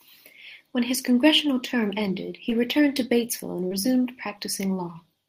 When his congressional term ended, he returned to Batesville and resumed practicing law.